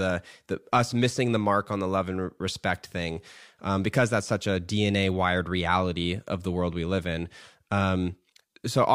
the, the us missing the mark on the love and respect thing um, because that's such a DNA wired reality of the world we live in. Um, so